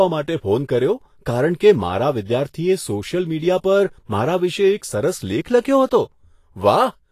માટે ફોન કર્યો કારણ કે મારા વિદ્યાર્થીએ સોશિયલ મીડિયા પર મારા વિશે એક સરસ લેખ લખ્યો હતો? વાહ,